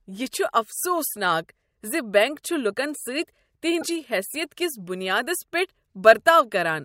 یہ چھ افسوس ناک ز بینک چھ لوکن سۭتۍ تہنٛدِس سمٲجی حیثیت کس بنیادس پیٹھ برتاؤ کران۔